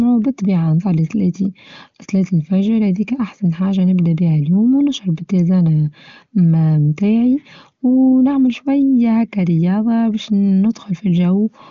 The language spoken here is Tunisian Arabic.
بالطبيعة نصلي صلاتي صلاه الفچر هاذيك أحسن حاجة نبدا بها اليوم ونشعر باتزانا متاعي ونعمل شوية هاكا رياضة باش ندخل في الچو